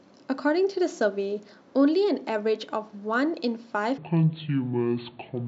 according to the survey only an average of one in five consumers